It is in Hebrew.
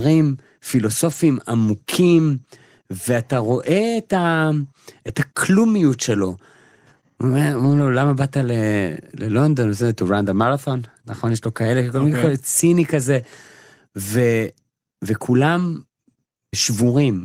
דברים פילוסופיים עמוקים, ואתה רואה את, ה, את הכלומיות שלו. אומרים לו, למה באת ל, ללונדון? זה to run the marathon, נכון? יש לו כאלה, אוקיי. כל מיני כאלה ציני כזה. ו, וכולם שבורים.